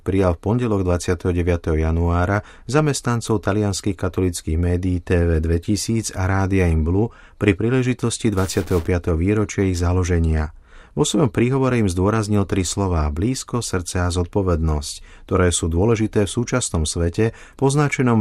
prijal v pondelok 29. januára zamestnancov talianských katolických médií TV 2000 a Rádia im Blue pri príležitosti 25. výročia ich založenia. Vo svojom príhovore im zdôraznil tri slová blízko, srdce a zodpovednosť, ktoré sú dôležité v súčasnom svete, poznačenom